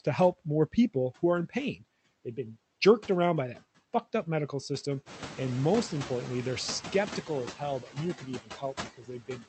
to help more people who are in pain. They've been jerked around by that fucked up medical system. And most importantly, they're skeptical as hell that you can even help because they've been